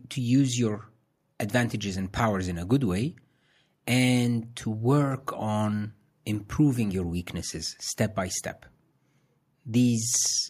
to use your advantages and powers in a good way and to work on improving your weaknesses step by step. These